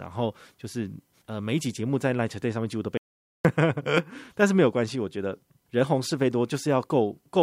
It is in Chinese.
然后就是呃，每一集节目在 Light Day 上面几乎都被但是没有关系，我觉得。人红是非多，就是要够够